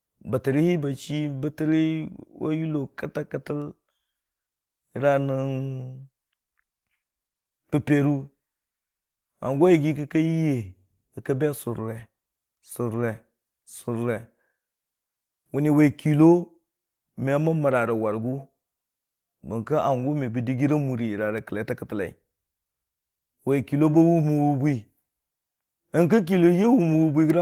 bɨttɨei ba chi bɨttɨri kətəl- kətəl wa yʊlle yəra nən pəpero hangʊ a yəggi kə ka yiye bə sʊrre- sʊrre- sʊrre, mənni wai kɨllo me mən mara warigʊ bəngkə hangʊ mu bə dəggira muri yəra rə kəlleti kətəllai Wai kʊllo ba wʊmmən wʊ bwi, yəngkə kɨllo hi a wʊmmən wʊ bwi gərang